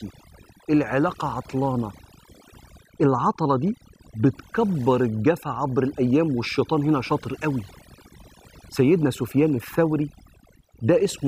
العلاقه عطلانه العطله دي بتكبر الجفا عبر الايام والشيطان هنا شاطر قوي سيدنا سفيان الثوري ده اسمه